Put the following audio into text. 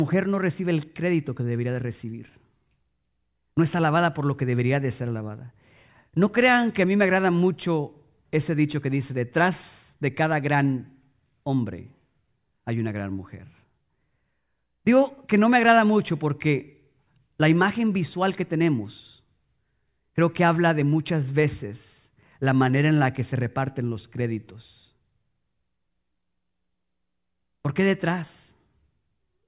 mujer no recibe el crédito que debería de recibir. No es alabada por lo que debería de ser alabada. No crean que a mí me agrada mucho ese dicho que dice, detrás de cada gran hombre hay una gran mujer. Digo que no me agrada mucho porque la imagen visual que tenemos creo que habla de muchas veces la manera en la que se reparten los créditos. ¿Por qué detrás?